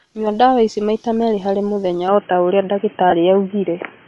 Nyua ndawa ici maita merĩ harĩ omũthenya ta ũrĩa ndagĩtarĩ augire